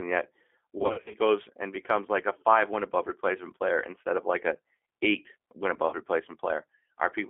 yet. What if he goes and becomes like a five win above replacement player instead of like a eight win above replacement player? Are people